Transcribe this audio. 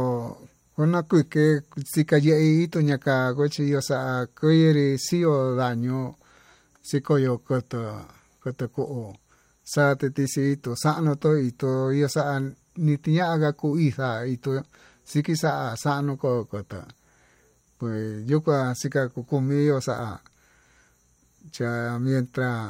kuena kukei xinaya chiyaxa kunre xhió ondañuu xiko yo'o kutuu, kutuu o'on xate chixitó xa'a no'o itó ixan nitiña'a ngua kuu ixhian tuu xikixan xano'o kokotá pues yuka xikomi yuxa'a cha'a mentras